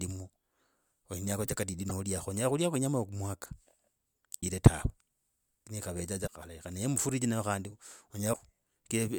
kalimo. Khwenya dza kadidi nakhulia, onyaa kulia yinyama ku mwaka nelaviyire dawe ne ya mufridge khandi onyaa